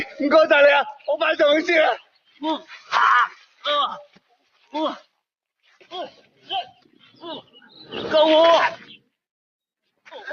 唔該晒你啊，我快上去先啊！救我，